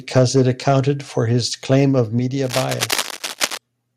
because it accounted for his claim of media bias.